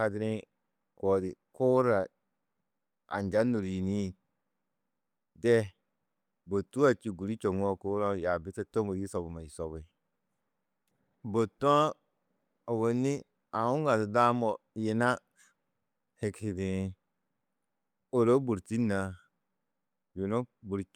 hadirĩ koo di, kuur a anja nûriyinĩ de bôtu a čî gûri čoŋoo, kuuru-ã yaabi to tômudu yusobu ni yusobi. Bôtu-ã ôwonni aũ ŋadu daamo yina hikhidiĩ, ôro bûrti na yunu guru